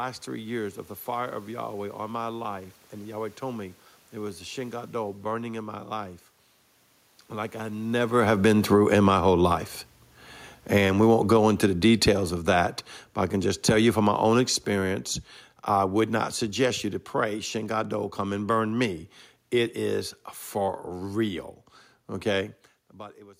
last three years of the fire of Yahweh on my life. And Yahweh told me it was the Shin burning in my life like I never have been through in my whole life. And we won't go into the details of that, but I can just tell you from my own experience, I would not suggest you to pray, Shin come and burn me. It is for real. Okay. But it was